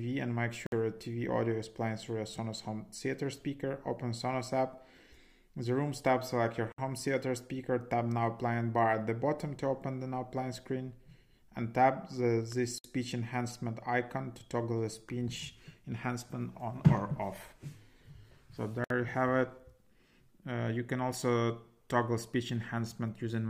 and make sure TV audio is playing through a Sonos home theater speaker. Open Sonos app. The Rooms tab, select your home theater speaker, tab now playing bar at the bottom to open the now playing screen, and tap the, this speech enhancement icon to toggle the speech enhancement on or off. So there you have it. Uh, you can also toggle speech enhancement using